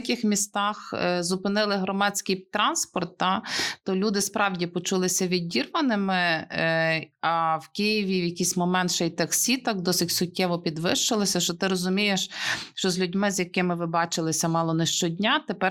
великих містах е, зупинили громадський транспорт, та, то люди справді почулися відірваними. Е, а в Києві в якийсь момент ще й таксі так досить суттєво підвищилося, що ти розумієш, що з людьми, з якими ви бачилися мало не щодня, тепер